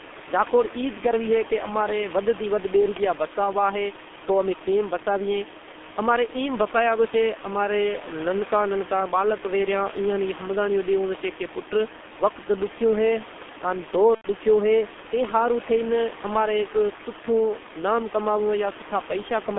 داخلا لیدہی بدہے اسکول ماں ننکے ماں ننکو ہوں ہتو، ننکے ماں ننکو ہوں ہتو باقی بیزا ہتا ئے موٹا سوکرا بدہاں ماں ننکو ننکو ہوں ہتو۔ ماستر وسارے کیدہو کہ ننکے ماں ننکو توں سے